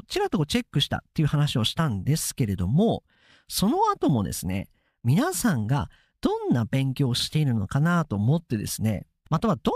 ちらっとこうチェックしたっていう話をしたんですけれども、その後もですね、皆さんがどんな勉強をしているのかなと思ってですね、またはどん